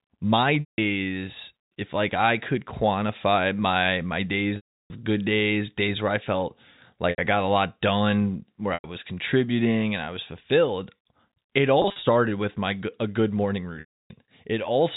my days if like I could quantify my my days of good days, days where I felt like I got a lot done where was contributing and I was fulfilled. It all started with my a good morning routine. It all